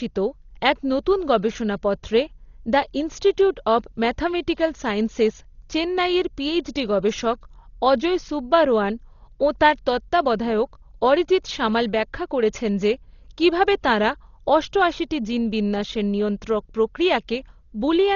এক নতুন গবেষণাপত্রে the Institute of Mathematical Sciences, চেন্নাইয়ের পিএইচডি গবেষক অজয় সুব্বারোয়ান ও তাঁর তত্ত্বাবধায়ক অরিজিৎ সামাল ব্যাখ্যা করেছেন যে কীভাবে তাঁরা অষ্টয়াশিটি জিন বিন্যাসের নিয়ন্ত্রক প্রক্রিয়াকে বুলিয়ান